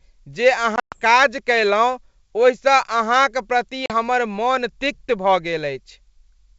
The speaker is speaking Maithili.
जे अहाँ काज कयलहुँ ओहिसँ अहाँक प्रति हमर मन तिक्त भऽ गेल अछि।